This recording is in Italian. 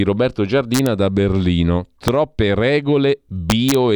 Roberto Giardina da Berlino. Troppe regole